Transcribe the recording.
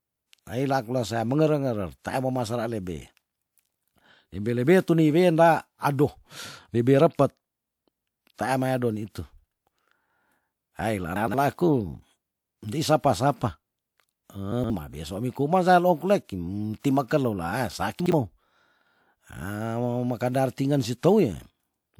Ayi lakula seam menger ngerer tea memasara lebe lebe lebe tu niwe nda adoh lebe repet taan mea don nitu ay laan nea laku ndei sapa sap maeba suami kuma saa loklek kim timekelu laas saki mou meka dartingan si tou yea